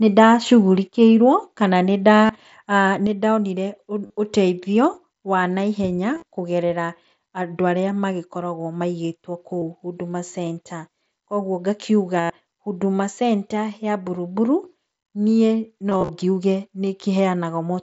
nĩ ndacugurikĩirwo, kana nĩ ndonire ũteithio wa na ihenya kũgerera andũ arĩa macĩkoragwo maigĩtwo kũu, Huduma Centre. Koguo ngakiuga, Huduma Centre ya Buruburu, niĩ nongiuge nĩ ĩkĩheyanaga